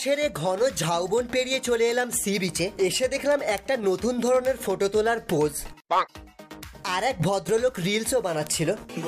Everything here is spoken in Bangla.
সেরে ঘন ঝাউবন পেরিয়ে চলে এলাম সি বিচে এসে দেখলাম একটা নতুন ধরনের ফটো তোলার পোজ আর এক ভদ্রলোক রিলসও বানাচ্ছিল